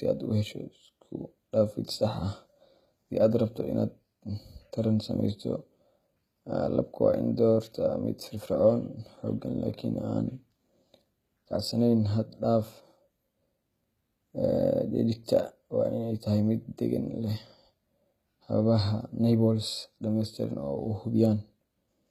aad u hesho isku-dhafid sax ah haddii aad rabto inaad taran sameyso. Labka waa in la doortaa mid firfircoon, xooggan, laakiin aan kacsaneyn xad-dhaaf ah. Dhedigta waa in ay tahay mid deggan, leh xabadaha nipples dhammeystiran, oo la hubiyey